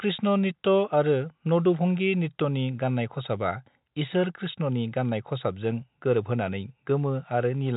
कृष्ण नृत्य आरो नदुभंगी नृत्यनि गाननाय खसाबा ईसोर कृष्णनि गाननाय खसाबजों गोरोबहोनानै गोमो आरो निला